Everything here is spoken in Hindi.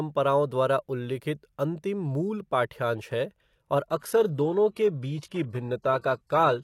परंपराओं द्वारा उल्लिखित अंतिम मूल पाठ्यांश है और अक्सर दोनों के बीच की भिन्नता का काल